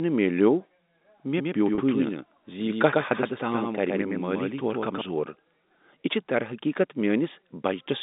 میلیوٚو، مےٚ بیوٗٹھٕے نہٕ ز یہ کتھ حدس تام کر مےٚ مٲلی طور کمزور۔ یہ چھ درحقیقت میٲنس بجٹس